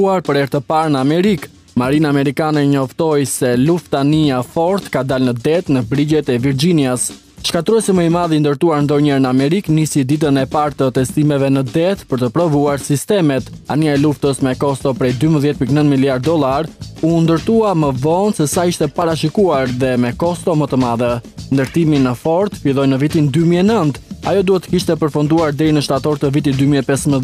për herë të parë në Amerikë. Marina amerikane njoftoi se Luftania Ford ka dalë në det në brigjet e Virginias. Shkatruesi më i madhi i ndërtuar ndonjëherë në Amerikë nisi ditën e parë të testimeve në det për të provuar sistemet. Ania e luftës me kosto prej 12.9 miliard dolar u ndërtua më vonë se sa ishte parashikuar dhe me kosto më të madhe. Ndërtimi në Ford filloi në vitin 2009. Ajo duhet kishte përfunduar deri në shtator të vitit 2015